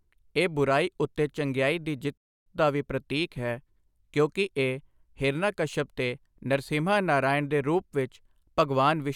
ਇਹ ਬੁਰਾਈ ਉੱਤੇ ਚੰਗਿਆਈ ਦੀ ਜਿੱਤ ਦਾ ਵੀ ਪ੍ਰਤੀਕ ਹੈ, ਕਿਉਂਕਿ ਇਹ ਹਿਰਣਾਯਕਸ਼ਿਪੂ' ਤੇ ਨਰਸਿਮਹਾ ਨਾਰਾਇਣ ਦੇ ਰੂਪ ਵਿੱਚ ਭਗਵਾਨ